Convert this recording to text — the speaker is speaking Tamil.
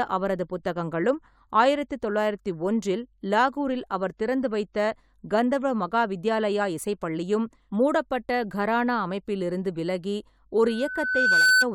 அவரது புத்தகங்களும், ஆயிரத்தி தொள்ளாயிரத்தி ஒன்றில் லாகூரில் அவர் திறந்து வைத்த கந்தர்வ மகாவித்யாலயா இசைப் பள்ளியும், மூடப்பட்ட கரானா அமைப்பிலிருந்து விலகி ஒரு இயக்கத்தை வளர்க்க